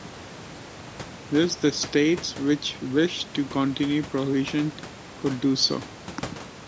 Thus states which wished to continue prohibition could do so.